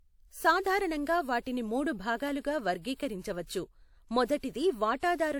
సాధారణంగా వాటిని మూడు భాగాలుగా వర్గీకరించవచ్చు. మొదటిది వాటాదారుల